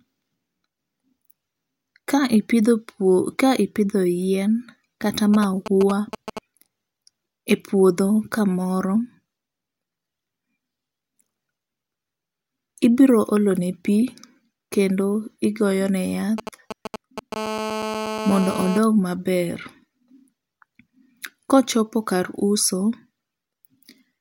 Ka ipidho yien kata mahuwa e puodho kamoro ibiro olo ne pi kendo igoyone yath mondo odong maber. Kochopo kar uso,